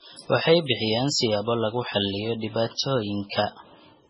Waxay bixiyaan siyaabo lagu xalliyo dhibaatooyinka.